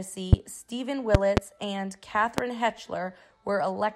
Hennessy, Stephen Willets and Catherine Hechler were elected